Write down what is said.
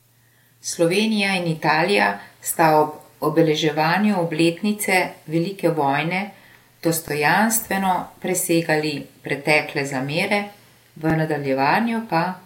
Slovenija in Italija sta ob obeleževanju obletnice velike vojne dostojanstveno presegali pretekle zamere, v nadaljevanju pa ...